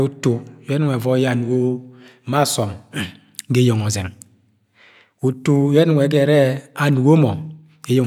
utu yẹ ẹnong ẹvoi yẹ anugo ma asọm ga eyeng ọzẹng. Utu ẹnọng ẹgọnọ ẹrẹ anugo mọ eyeng